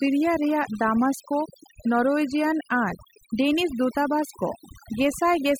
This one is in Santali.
ᱥᱤᱨᱤᱭᱟ ᱨᱮᱭᱟᱜ ᱫᱟᱢᱮᱥᱠᱮ ᱱᱚᱨᱳᱭᱮᱹᱡᱤᱭᱟᱱ ᱟᱨ ᱰᱮᱱᱤᱥ ᱫᱩᱛᱟᱵᱟᱥ ᱠᱚ ᱜᱮᱥᱟᱭ ᱜᱮᱥᱟᱭ